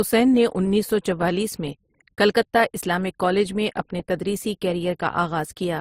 حسین نے انیس سو چوالیس میں کلکتہ اسلامک کالج میں اپنے تدریسی کیریئر کا آغاز کیا